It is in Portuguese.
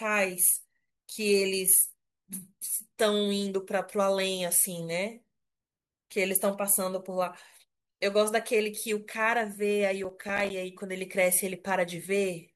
yokais que eles estão indo para pro além, assim, né? Que eles estão passando por lá. Eu gosto daquele que o cara vê a yokai e aí quando ele cresce ele para de ver